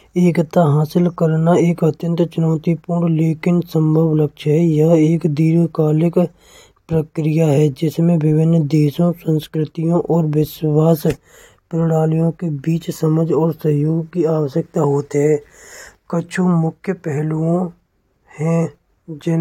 एकता हासिल करना एक अत्यन्त चुनौतीपूर्ण लेकिन सम्भव लक्ष्य है यह एक दीर्घायकाल का प्रक्रिया है। जिसमें विभिन्न देशों संस्कृतियों और विश्वास प्रणालियों के बीच समझ और सहयोग की आवश्यकता होती है। कच्छु मुख्य पहलुओं हैं